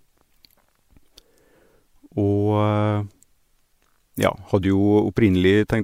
Og, ja, hadde jo opprinnelig tenkt